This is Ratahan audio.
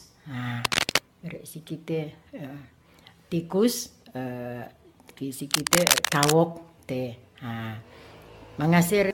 ore' sikite tikus disikite kawok te mangase